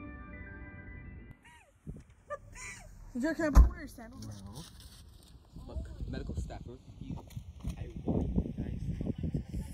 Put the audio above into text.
Did can I put your sandals? No. Look, medical staffer. I